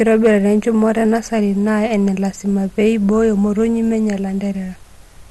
enkitobirata enchumata enasari naa ene lasima, pee ibooyo motonyi menya ilanterera.